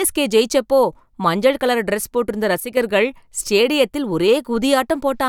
CSK ஜெயிச்சப்போ மஞ்சள் colour dress போட்டிருந்த ரசிகர்கள் ஸ்டேடியத்தில் ஒரே குதியாட்டம் போட்டாங்க.